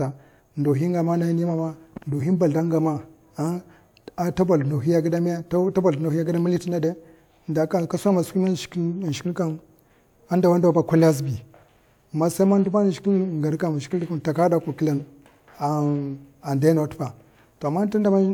ndohi basida ngame a ta baslda ndihi a gede me ta baslda ndohi a gudeme ta baslda ndihi a geda milli tingadu a karka skwi man inshkna kam a ndawa ndawba a kwala 'azibi man ndo man inshkna kam zhiklie a takahana klan a daina tpa to aman tinda